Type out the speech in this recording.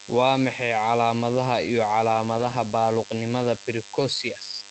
Waa maxay calaamadaha iyo calaamadaha baaluqnimada Precocious?